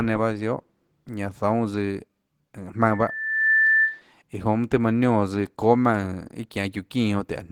nenã bahâ tsøã guiohà ñanã zoúnã tsøã ùnhå jmaønã bahâ iã jonã mønâ tùhå manã niónã çóâ maùnã iâ çianå çiúã çínã jonã tùhå aã